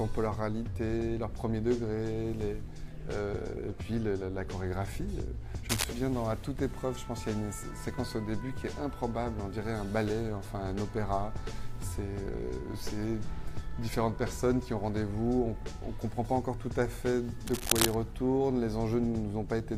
temporalité, leur premier degré, les, euh, et puis la, chorégraphie. Euh, je me souviens, dans, à toute épreuve, je pense qu'il y a une séquence au début qui est improbable, on dirait un ballet, enfin un opéra. C'est euh, différentes personnes qui ont rendez-vous. On ne comprend pas encore tout à fait de quoi ils retournent, les enjeux ne nous ont pas été